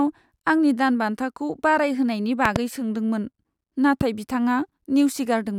आंनि दानबान्थाखौ बारायहोनायनि बागै सोंदोंमोन, नाथाय बिथाङा नेवसिगारदोंमोन।